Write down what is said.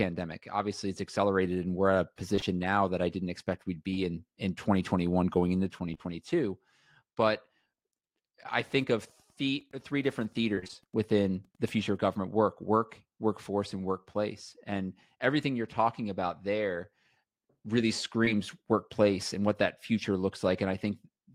pre-pandemic obviously it's accelerated and we're at a position now that i didn't expect we'd be in in 2021 going into 2022 but I think of the, three different theaters within the future of government work work workforce and workplace and everything you're talking about there really screams workplace and what that future looks like and i think